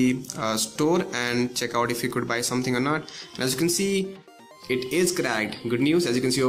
uh, store and check out if we could buy something or not and as you can see it is cracked good news as you can see